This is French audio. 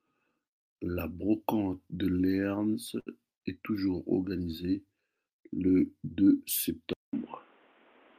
La brocante de Leernes est toujours organisée le de septembre.